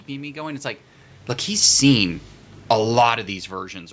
keeping me going. It's like, look, he's seen a lot of these versions